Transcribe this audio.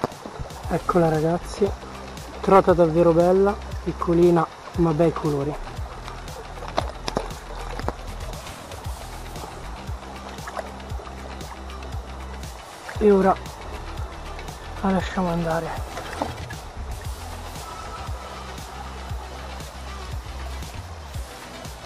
eccola ragazzi trota davvero bella piccolina ma bei colori e ora la lasciamo andare